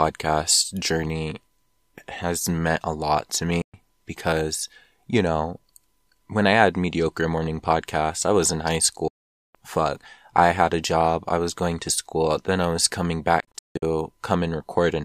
podcast journey has meant a lot to me because, you know, when I had mediocre morning podcasts, I was in high school. Fuck. I had a job, I was going to school, then I was coming back to come and record and